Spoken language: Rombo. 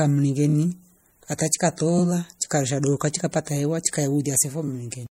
kamringeni ata tichika toola tikashaza doka taichika pata hewa chika ulia sevo mningeni